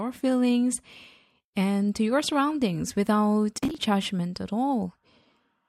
feelings, and to your surroundings without any judgment at all.